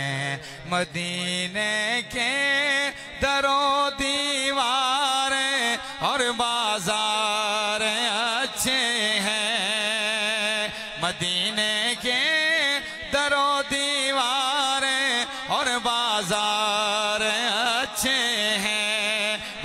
मदीने के दरो दीवार और बाजार अच्छे हैं मदीने के करो दीवारें और बाजार अच्छे हैं